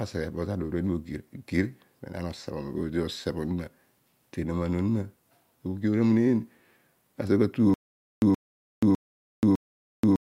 oseghe. gir penaan osebh ounma tenonian ounma. taseghe kua ma